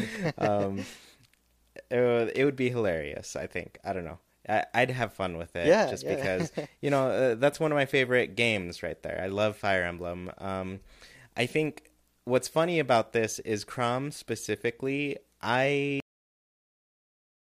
um, it, it, would be hilarious, I think. I don't know. I, would have fun with it yeah, just yeah. because, you know, uh, that's one of my favorite games right there. I love Fire Emblem. Um, I think what's funny about this is Chrom specifically, I.